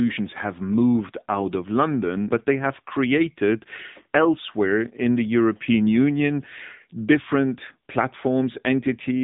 have moved out of London, but they have created elsewhere in the European Union different platforms, entities